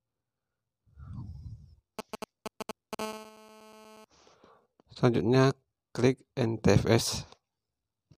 Selanjutnya klik NTFS.